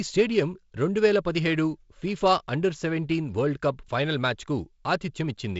Stadium రెండువేల పదిహేడు FIFA under seventeen world cup final మ్యాచ్కు ఆతిథ్యం ఇచ్చింది.